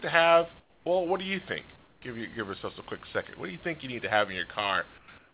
to have. Well, what do you think? Give you give yourselves a quick second. What do you think you need to have in your car